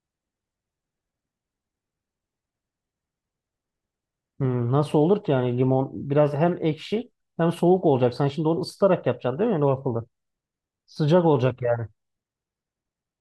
Hmm, nasıl olur ki yani limon biraz hem ekşi hem soğuk olacak. Sen şimdi onu ısıtarak yapacaksın değil mi yani waffle'ı? Sıcak olacak yani.